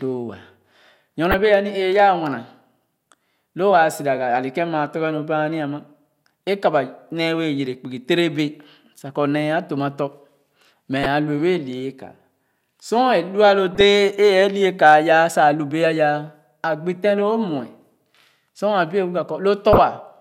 doo-woa nyor bee a no ee ya mue naa loo aa soga-ga a le kèn maa tɔrge nu buene ama a ka ba nee wɛɛ yere kpugi tere bɛɛ sa kɔ nee a tōp maa tɔ̃ mɛ aa lu wɛɛ wiye ka sor a lu a lo dee e a wi-ye ka ya sa a lu bee ya a gbo tèn lo mue sor a bip ye wuga kɔ lo tɔ̃ ah